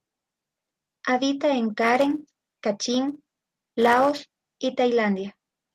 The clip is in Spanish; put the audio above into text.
Habita en Karen, Kachin, Laos y Tailandia.